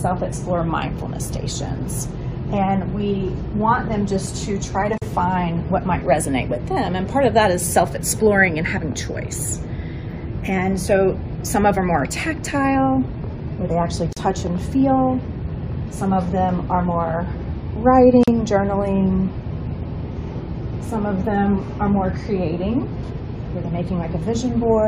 self-explore mindfulness stations. And we want them just to try to find what might resonate with them. And part of that is self-exploring and having choice. And so some of them are tactile, where they actually touch and feel. Some of them are more writing, journaling. Some of them are more creating, where they're making like a vision board,